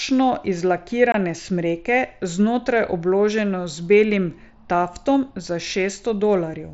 iz lakirane smreke, znotraj obloženo z belim taftom, za šeststo dolarjev.